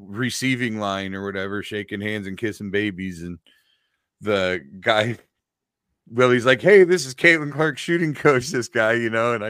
receiving line or whatever, shaking hands and kissing babies, and the guy Willie's like, "Hey, this is Caitlin Clark shooting coach. This guy, you know." And I